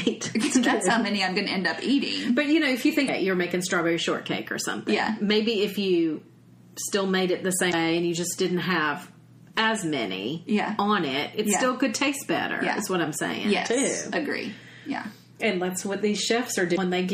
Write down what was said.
right. That's how many I'm going to end up eating. But you know, if you think shortcake, you're making strawberry shortcake or something. Yeah. Maybe if you still made it the same way and you just didn't have as many yeah. on it, it yeah. still could taste better. Yeah. Is what I'm saying. Yes. Too. Agree. Yeah. And that's what these chefs are doing. when they